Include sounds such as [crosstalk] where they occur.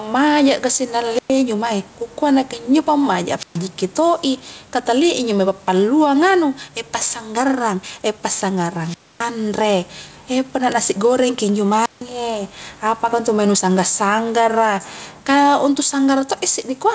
pammaja gassing na allei injo mae, ku kua nakke injo pammaja pahajikki to i ka talia injo mae pa palluang anu, [hesitation] pa sangngarrang, [hesitation] pa sanggarrang kanre, [hesitation] punna nasi goreng ki injo mange, apaka intu mae nu sangga, sanggara ka untuk sanggara to isse di